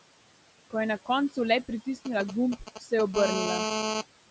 Ko je na koncu le pritisnila gumb, se je obrnila.